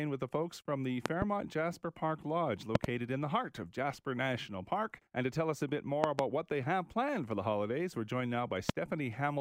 in with the folks from the Fairmont Jasper Park Lodge, located in the heart of Jasper National Park. And to tell us a bit more about what they have planned for the holidays, we're joined now by Stephanie Hamilton.